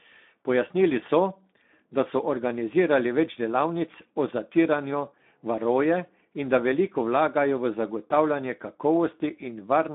Pojasnili so, da so organizirali več delavnic o zatiranju varoje in da veliko vlagajo v zagotavljanje kakovosti in